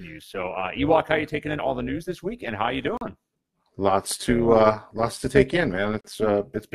So, uh, Ewok, how you taking in all the news this week, and how you doing? Lots to uh, lots to take in, man. It's uh, it's been